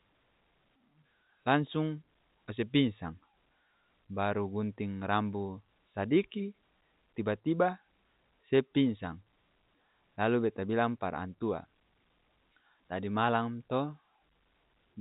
langsung ose pingsang, baru gunting rambu sadiki, tiba-tiba se pingsang lalu beta bilang par antua, tadi malam'ng to,